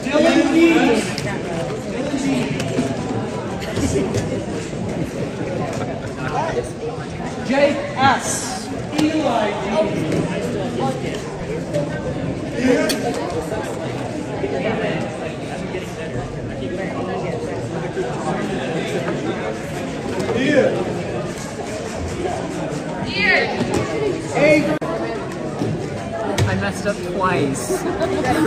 Yes.